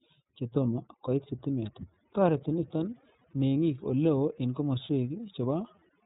che tomo koit sitimet. Toreti nito meng'ik ole oo en komoswek che bo